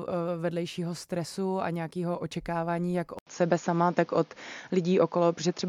eh, vedlejšího stresu a nějakého očekávání jak od sebe sama, tak od lidí okolo, protože